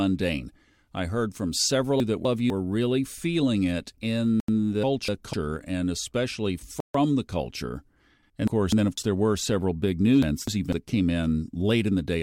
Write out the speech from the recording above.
mundane. I heard from several of you that were really feeling it in the culture and especially from the culture. And then, of course, there were several big news events that came in late in the day